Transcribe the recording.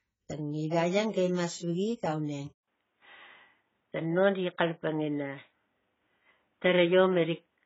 tang igai ang ga ima sugik auneng ta non riga xalapang ina- ina taraiom